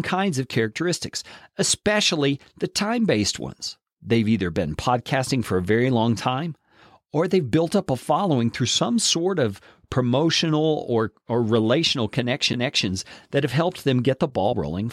kinds of characteristics, especially the time based ones. They've either been podcasting for a very long time or they've built up a following through some sort of promotional or, or relational connections that have helped them get the ball rolling